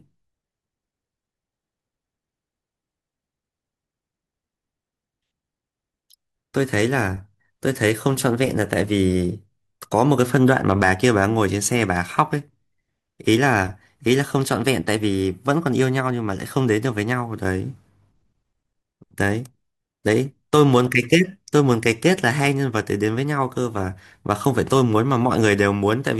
tôi thấy là tôi thấy không trọn vẹn là tại vì có một cái phân đoạn mà bà kia bà ngồi trên xe bà khóc ấy ý là ý là không trọn vẹn tại vì vẫn còn yêu nhau nhưng mà lại không đến được với nhau đấy đấy đấy tôi muốn cái kết tôi muốn cái kết là hai nhân vật để đến với nhau cơ và và không phải tôi muốn mà mọi người đều muốn tại